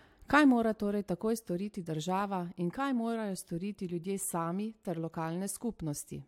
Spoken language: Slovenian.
Kaj mora torej takoj storiti država in kaj morajo storiti ljudje sami ter lokalne skupnosti?